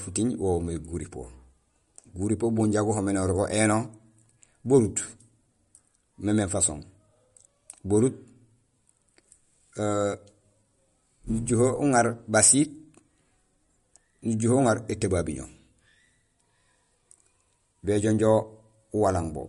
wo woomé guripo. Guripo bu inja guhoménoor go éno, barut, mémééŋ façon. Barut nujuhé uŋaar basiit, nujuhé uŋaar étubabuño. Béjoow inja uwalang bo,